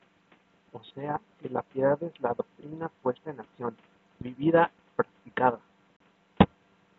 O sea, que la piedad es la doctrina puesta en acción, vivida, practicada.